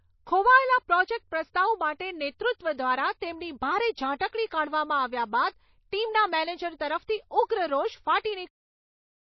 ખોવાયેલા project પ્રસ્તાવ માટે નેતૃત્વ દ્વારા તેમની ભારે ઝાટકણી કાઢવામાં આવ્યા બાદ ટીમના મેનેજર તરફથી ઉગ્ર રોષ ફાટી નીકળ્યો હતો.